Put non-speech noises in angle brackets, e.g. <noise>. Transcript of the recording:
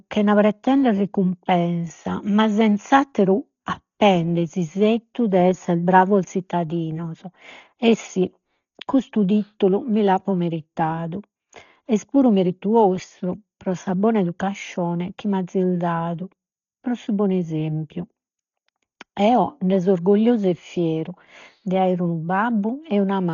chena pretendere ricumpensa, ma senz'atteru apende s'isettu de essere bravos zittadinos. <hesitation> cussu titulu mi l'apo meritadu, est puru meritu 'ostru, pro sa bona educascione chi m'azis dadu, pro su bonu esempiu. Eo de so orgogliosu e fieru, de aere unu babbu e una